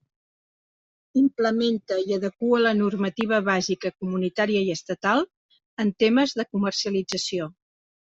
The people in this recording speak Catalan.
Implementa i adequa la normativa bàsica comunitària i estatal en temes de comercialització.